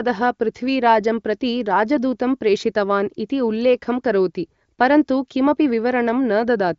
पृथ्वीराजं प्रति राजदूतं प्रेषितवान् इति उल्लेखं करोति, परन्तु किमपि विवरणं न ददाति।